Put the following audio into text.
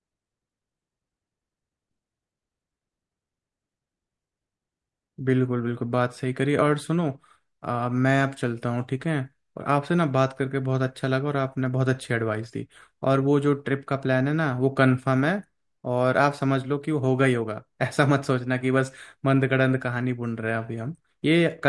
बिल्कुल बिल्कुल बात सही करी और सुनो आ, मैं अब चलता हूँ ठीक है और आपसे ना बात करके बहुत अच्छा लगा और आपने बहुत अच्छी एडवाइस दी और वो जो ट्रिप का प्लान है ना वो कंफर्म है और आप समझ लो कि वो होगा ही होगा ऐसा मत सोचना कि बस मंदकड़ंद कहानी बुन रहे हैं अभी हम ये